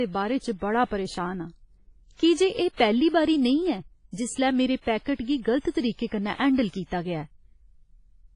दे बारे च बड़ा परेशान आं, की जे एह् पैह्ली बारी नेईं ऐ जिसलै मेरे पैकट गी गलत तरीके कन्नै हैंडल कीता गेआ ऐ।